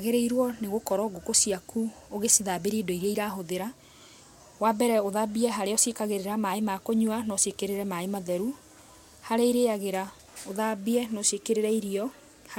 wagĩrĩirwo nĩ gũkorwo ngũkũ ciakũ ũgĩcithambĩria indo iria irahũthĩra. Wambere ũthambĩe harĩa ũciĩkagĩrĩra maaĩ ma kũnyua, no ũciĩkĩrĩre maaĩ matheru. Harĩa irĩagĩra ũthambie no ũciĩkĩrĩre irio